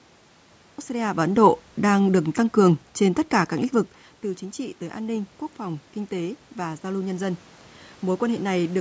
Australia và Ấn Độ đang được tăng cường trên tất cả các lĩnh vực từ chính trị tới an ninh, quốc phòng, kinh tế và giao lưu nhân dân. Mối quan hệ này được